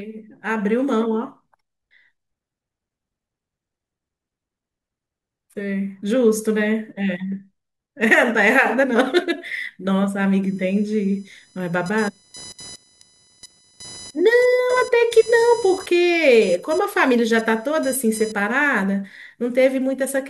abriu mão, ó. Sei. Justo, né? É. Não tá errada, não. Nossa, amiga, entendi. Não é babado? Até que não, porque como a família já está toda assim separada, não teve muito essa